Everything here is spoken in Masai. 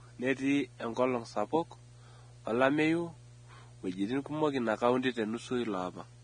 netii enkolong sapuk olameyu wuejitin kumok ina kaunti te nusu ilo apa.